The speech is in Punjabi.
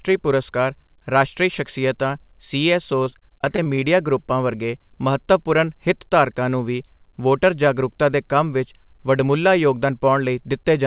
ਪੁਰਸਕਾਰ ਰਾਸ਼ਟਰੀ ਸ਼ਖ਼ਸੀਅਤਾਂ, ਸੀਐਸਓ ਜ਼ ਅਤੇ ਮੀਡੀਆ ਗਰੁੱਪਾਂ ਵਰਗੇ ਮਹੱਤਵਪੂਰਨ ਹਿੱਤਧਾਰਕਾਂ ਨੂੰ ਵੀ ਵੋਟਰ ਜਾਗਰੂਕਤਾ ਦੇ ਕੰਮ ਵਿਚ ਵਡਮੁੱਲਾ ਯੋਗਦਾਨ ਪਾਉਣ ਲਈ ਦਿੱਤੇ